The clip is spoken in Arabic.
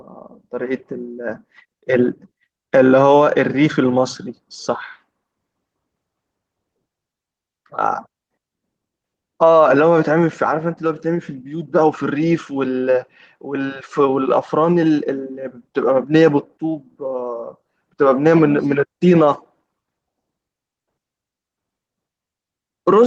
طريقه ال... ال... اللي هو الريف المصري الصح اه آه، اللي هو بيتعمل في عارف انت اللي هو بيتعمل في البيوت بقى وفي الريف وال... والف... والافران ال- اللي بتبقى مبنيه بالطوب آه، بتبقى مبنيه من من الطينه رز